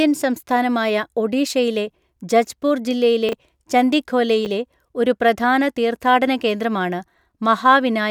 സംസ്ഥാനമായ ഒഡീഷയിലെ ജജ്പൂർ ജില്ലയിലെ ചന്ദിഖോലെയിലെ ഒരു പ്രധാന തീർത്ഥാടന കേന്ദ്രമാണ് മഹാവിനായക